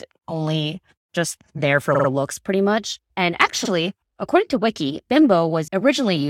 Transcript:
only just there for looks, pretty much. And actually, according to Wiki, bimbo was originally used